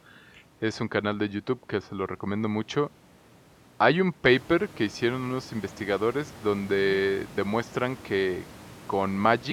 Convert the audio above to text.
es un canal de YouTube que se lo recomiendo mucho. Hay un paper que hicieron unos investigadores donde demuestran que con Magic